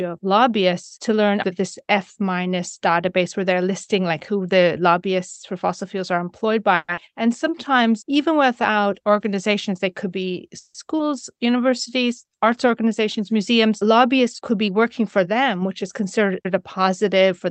of lobbyists to learn that this F minus database where they're listing like who the lobbyists for fossil fuels are employed by. And sometimes, even without organizations, they could be schools, universities, arts organizations, museums, lobbyists could be working for them, which is considered considered a positive for